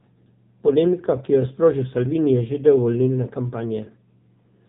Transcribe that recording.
Polemika, ki jo je sprožil Salvini, je že del volilne kampanje.